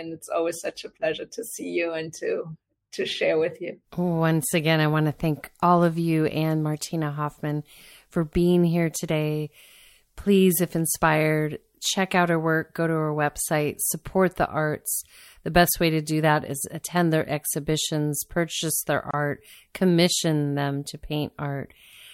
And it's always such a pleasure to see you and to to share with you. Once again, I want to thank all of you and Martina Hoffmann for being here today. Please, if inspired, check out her work, go to her website, support the arts. The best way to do that is attend their exhibitions, purchase their art, commission them to paint art.